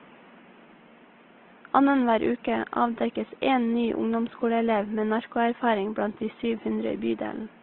Annenhver uke avdekkes én ny ungdomsskoleelev med narko-erfaring blant de 700 i bydelen.